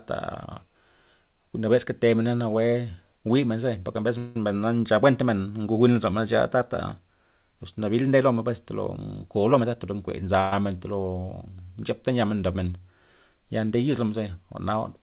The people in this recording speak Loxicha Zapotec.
nabes ketemen na nawue jwi'men zebay poke mbesna mbay na ncha buentamen nguj jwi'n lozomen zya tata pues nabil ndey lomen mbay lo ko'u lomen ko'u nkue nzamen ndolo nchapmen ta nya ndobmen, ya nde yiz lomenze jwa'na jwa'n